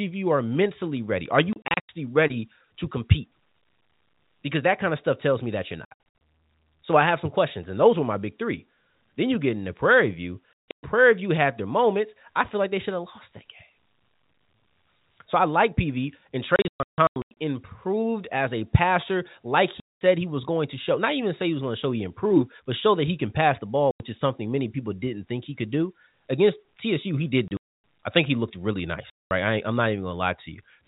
if you are mentally ready. Are you actually ready to compete? Because that kind of stuff tells me that you're not. So I have some questions, and those were my big three. Then you get into Prairie View, and Prairie View had their moments. I feel like they should have lost that game. So I like PV and Trazon Connley improved as a passer, like he said he was going to show. Not even say he was going to show he improved, but show that he can pass the ball, which is something many people didn't think he could do. Against TSU, he did do it. I think he looked really nice, right? I, am not even gonna lie to you.